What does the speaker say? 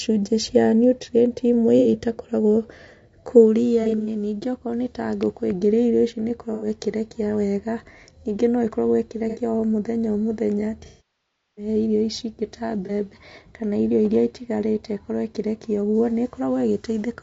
icunjĩ cia nutirienti imwe iria itakoragwo kũu ria-inĩ. Ningĩ okorwo nĩta ngũkũ, ĩngĩrĩa irio ici nĩĩkoragwo ĩkĩrekia wega, ningĩ nĩĩkoragwo ĩkĩrekia o mũthenya o mũthenya, ti irio ici ingĩ ta mbembe kana irio iria itigarĩte ĩkorwo ĩkĩrekia uguo, nĩkoragwo ĩgĩteithĩka